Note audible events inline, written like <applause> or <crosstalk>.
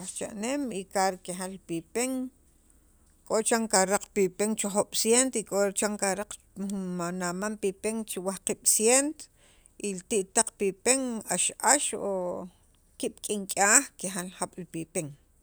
cha'neem y car rajaal li pipen <noise> k'o chiran ka raq pipen che joob' ciento, y k'o chan karaq jun mam pipen che wajqiib' cient y te't pipen ax ax kib' ink'yaj kijaal jab' li pipen <noise>